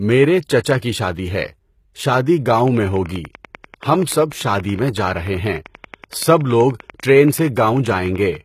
میرے چچا کی شادی ہے۔ شادی گاؤں میں ہوگی۔ ہم سب شادی میں جا رہے ہیں۔ سب لوگ ٹرین سے گاؤں جائيں گے۔